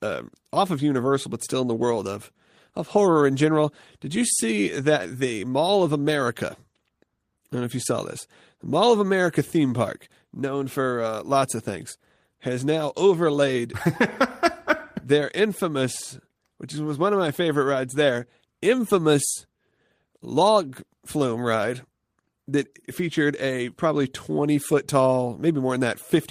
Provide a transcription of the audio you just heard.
uh, off of Universal, but still in the world of of horror in general. Did you see that the Mall of America? I don't know if you saw this. The Mall of America theme park, known for uh, lots of things, has now overlaid their infamous, which was one of my favorite rides there, infamous log flume ride that featured a probably 20 foot tall, maybe more than that, 50